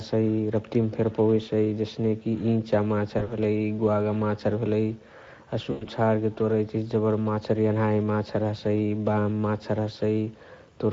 हसइ रप्तिया मा फेरी पवेसइ जस्ने कि इचा माछर भेलइ, ग्वागा माछर भेलइ । हसे उअ छाणके तोर इचिहिची जबणा माचारी एनहाइ माछर हसइ, बाम माछर हसइ । तोर